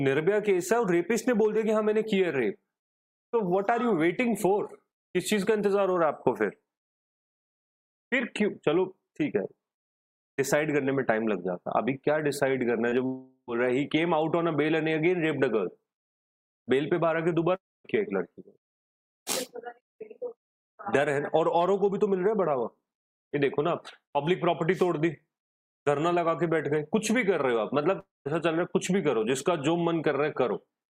Nirbhaya case है rapist ने बोल दिया कि हाँ मैंने किया रेप तो what are you waiting for किस चीज का इंतजार हो रहा है आपको फिर फिर क्यों चलो ठीक है डिसाइड करने में टाइम लग जाता अभी क्या डिसाइड करना है जो वो बोल रहा है he came out on a bail and again rape the girl bail पे बाहर आके दोबारा किया एक लड़की को डर है और औरों को भी तो मिल रहा है बढ़ावा ये देखो ना पब्लिक प्रॉपर्टी तोड़ दी धरना लगा के बैठ गए कुछ भी कर रहे हो आप मतलब ऐसा चल रहा है कुछ भी करो जिसका जो मन कर रहा है करो